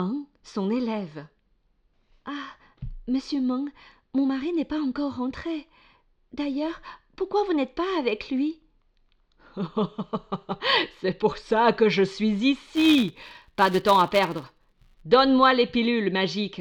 Meng son élève. Ah. Monsieur Meng, mon mari n'est pas encore rentré. D'ailleurs, pourquoi vous n'êtes pas avec lui? C'est pour ça que je suis ici. Pas de temps à perdre. Donne moi les pilules magiques.